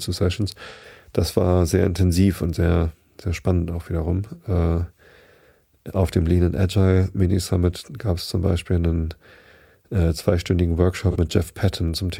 Sessions. Das war sehr intensiv und sehr, sehr spannend auch wiederum. Äh, auf dem Lean and Agile Mini Summit gab es zum Beispiel einen äh, zweistündigen Workshop mit Jeff Patton zum